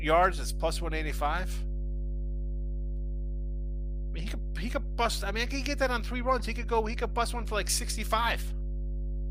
yards is plus 185. I mean, he could he could bust. I mean, he could get that on three runs. He could go. He could bust one for like 65.